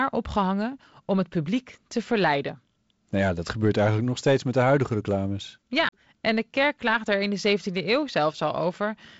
opgehangen om het publiek te verleiden. Nou ja, dat gebeurt eigenlijk nog steeds met de huidige reclames. Ja, en de kerk klaagde er in de 17e eeuw zelfs al over